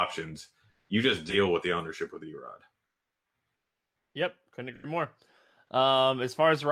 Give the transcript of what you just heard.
options, you just deal with the ownership with Erod. Yep, couldn't agree more. Um, as far as